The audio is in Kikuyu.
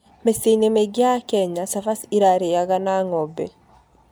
Mĩciĩ-inĩ mĩingĩ ya Kenya, cabaci ĩrarĩaga na ng'ombe.